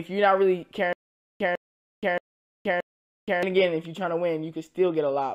if you're not really caring again, if you're trying to win, you could still get a lot,